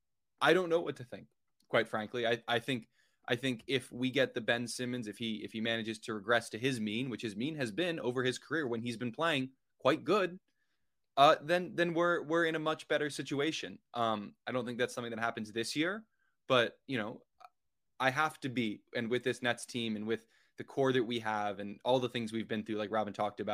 I don't know what to think, quite frankly. I, I think I think if we get the Ben Simmons, if he if he manages to regress to his mean, which his mean has been over his career when he's been playing quite good, uh, then then we're we're in a much better situation. Um, I don't think that's something that happens this year. But, you know, I have to be, and with this Nets team and with the core that we have and all the things we've been through, like Robin talked about,